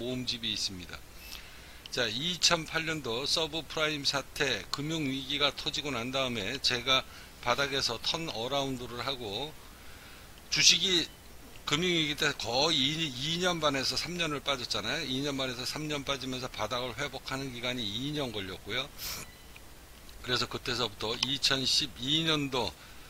모음집이 있습니다. 자 2008년도 서브프라임 사태 금융위기가 터지고 난 다음에 제가 바닥에서 턴 어라운드를 하고 주식이 금융위기 때 거의 2년 반에서 3년을 빠졌잖아요. 2년 반에서 3년 빠지면서 바닥을 회복하는 기간이 2년 걸렸고요. 그래서 그때서부터 2012년도